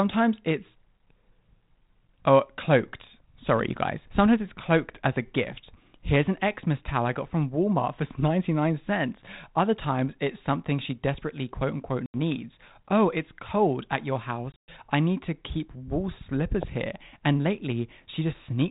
Sometimes it's oh cloaked. Sorry, you guys. Sometimes it's cloaked as a gift. Here's an Xmas towel I got from Walmart for 99 cents. Other times, it's something she desperately quote unquote needs. Oh, it's cold at your house. I need to keep wool slippers here. And lately, she just sneaks